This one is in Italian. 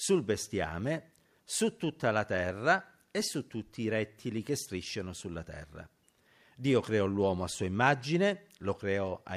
sul bestiame, su tutta la terra e su tutti i rettili che strisciano sulla terra. Dio creò l'uomo a sua immagine, lo creò a